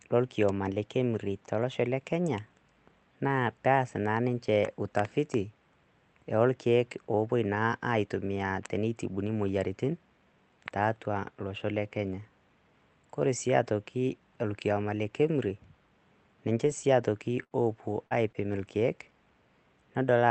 lolkioma le KEMRI tolosho le kenya naa paas naa ninche utafiti eolkeek opuoi naaaitumia teneitibuni moyiaritin taatua losho le kenya kore sii atoki olkioma le KEMRI ninche sii atoki opuo aipim ilkeek nodol